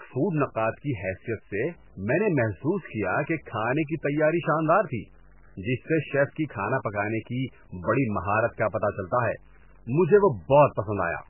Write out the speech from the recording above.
Food نقاد کی حیثیت سے، میں نے محسوس کیا کہ کھانے کی تیاری شاندار تھی، جس سے شیف کی کھانا پکانے کی بڑی مہارت کا پتہ چلتا ہے۔ مجھے وہ بہت پسند آیا۔